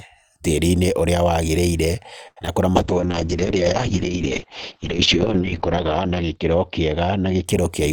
tĩĩri-inĩ ũrĩa wagĩrĩire na kũramatwo na njĩra ĩrĩa yagĩrĩire, irio icio nĩ ikũraga na gĩkĩro kĩega na gĩkĩro kĩa